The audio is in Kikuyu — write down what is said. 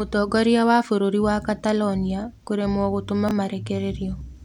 Mũtongoria wa bũrũri wa Catalonia kũremwo gũtũma marekererio.